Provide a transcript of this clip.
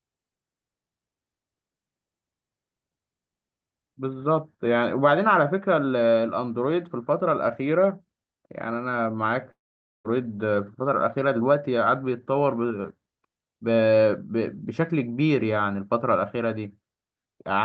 بالظبط يعني وبعدين على فكره ال- الاندرويد في الفتره الاخيره يعني انا معاك الاندرويد في الفتره الاخيره دلوقتي قاعد بيتطور ب... ب... ب... بشكل كبير يعني الفتره الاخيره دي على